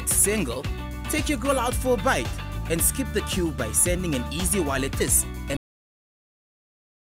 single, take your girl out for a bite, and skip the queue by sending an EasyWallet to this and